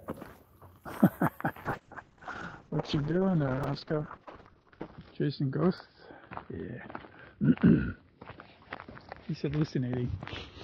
what you doing there, Roscoe? Chasing ghosts? Yeah. He's hallucinating.